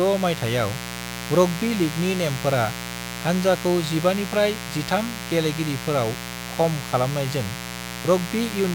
मायथायाव रग्बी लीगनि नेमफोरा हानजाखौ 15 निफ्राय 13 गेलेगिरिफोराव खम खालामनायजों रग्बी